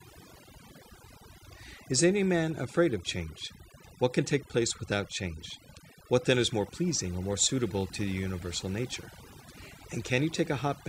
Is any man afraid of change? What can take place without change? What then is more pleasing or more suitable to the universal nature? And can you take a hot